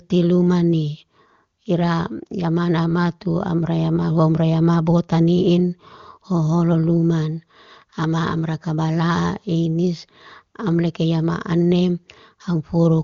luman ni, hiram ya mana matu amra ya mahum, amraya mabota ni. In hoholo luman, ama amraka balaa enis, am leke ya ma anem hau foruk